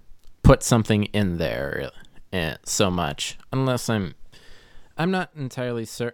put something in there eh, so much, unless I'm I'm not entirely